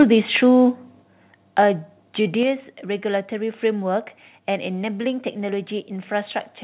this through a judicious regulatory framework and enabling technology infrastructure